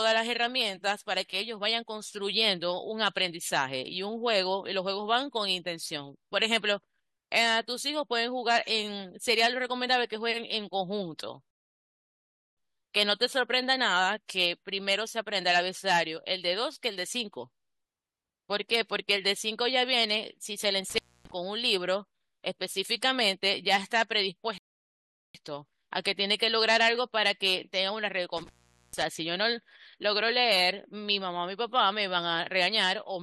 las herramientas para que ellos vayan construyendo un aprendizaje y un juego, y los juegos van con intención. Por ejemplo, eh, tus hijos pueden jugar en, sería lo recomendable que jueguen en conjunto, que no te sorprenda nada que primero se aprenda el abecedario, el de dos que el de cinco ¿Por qué? Porque el de 5 ya viene, si se le con un libro específicamente, ya está predispuesto a que tiene que lograr algo para que tenga una recompensa. si yo no l- logro leer, mi mamá o mi papá me van a regañar o